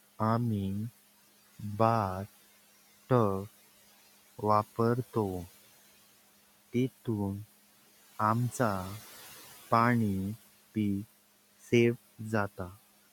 आमि bathtub वापर्तोव। तेतं आम्चा पाणी ब सावे जाता।